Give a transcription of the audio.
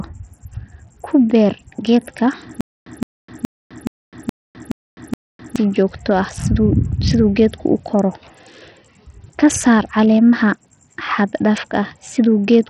kasaar cakemaha xad daafka ah si geedka